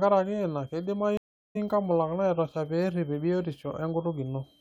tenkaraki ina, keidimayu nkamulak naitosha pee eripp biotisho enkutuk ino.